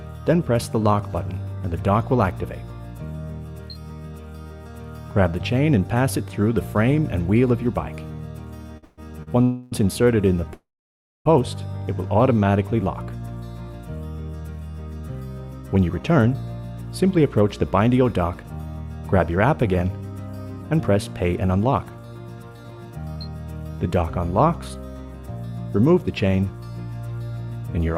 Then press the lock button, and the dock will activate. Grab the chain and pass it through the frame and wheel of your bike. Once inserted in the post, it will automatically lock. When you return, simply approach the Bindio dock, grab your app again, and press Pay and Unlock. The dock unlocks, remove the chain, and you're